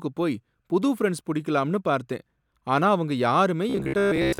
போய் புது ஃப்ரண்ட்ஸ் புடிக்கலான்னு பார்த்தேன், ஆனா அவங்க யாருமே என்கிட்ட பேசல.